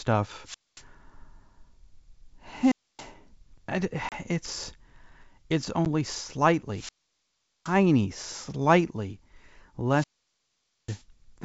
stuff. Heh it's it's only slightly, tiny, slightly less